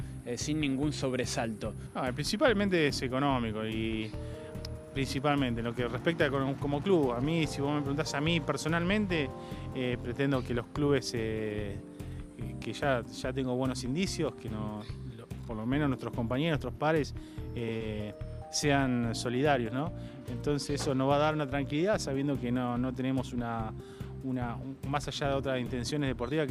eh, sin ningún sobresalto? Eh, principalmente es económico y principalmente lo que respecta como, club. A mí, si vos me preguntás a mí personalmente, eh, pretendo que los clubes que ya, ya tengo buenos indicios, que no, por lo menos nuestros compañeros, nuestros pares, sean solidarios, ¿no? Entonces eso nos va a dar una tranquilidad sabiendo que no, no tenemos una más allá de otras intenciones deportivas que